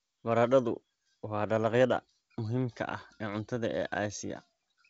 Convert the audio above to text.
Baradhadu waa dalagyada muhiimka ah ee cuntada ee Aasiya.